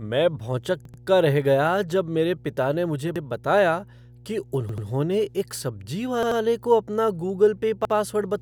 मैं भौंचक्का रह गया जब मेरे पिता ने मुझे बताया कि उन्होंने एक सब्जी वाले को अपना गूगल पे पासवर्ड